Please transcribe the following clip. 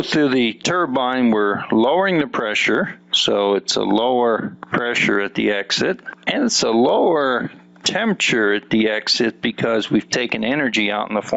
through the turbine, we're lowering the pressure. So it's a lower pressure at the exit. And it's a lower temperature at the exit because we've taken energy out in the